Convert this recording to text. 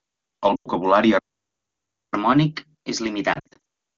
El vocabulari harmònic és limitat,